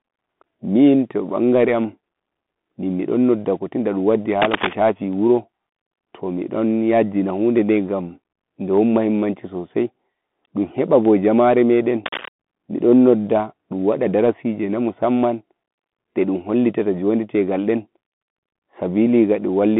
min to nbangare am min mi don nodda ko tinda ko dum waddi hala ko shafi wuro to mi don yajina hude nde ngam nde won mahimmanci so sai dum heba bo jamare meden mi don nodda dum wada darasije na musamman nde dum hollitata njode tegal den sabili ga dum wallitai